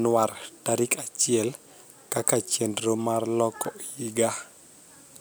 januar tarik achiel kaka chienro mar loko higa